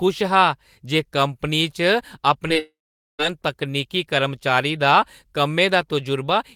खुश हा जे कंपनी च अपने दरान तकनीकी कर्मचारी दा कम्मै दा तजुर्बा